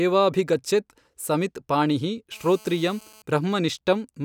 ಏವಾಭಿಗಚ್ಚೆತ್ ಸಮಿತ್ ಪಾಣಿಃ ಶ್ರೊತ್ರಿಯಮ್ ಬ್ರಹ್ಮ ನಿಷ್ಟಮ್